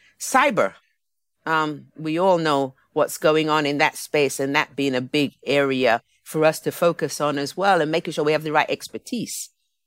Cyber. Um, we all know what's going on in that space and that being a big area for us to focus on as well and making sure we have the right expertise